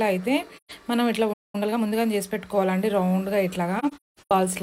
అయితే మనం ఇట్లా ఉండలుగా ముందుగా చేసి పెట్టుకోవాలండి రౌండ్గా ఇట్లాగా బాల్స్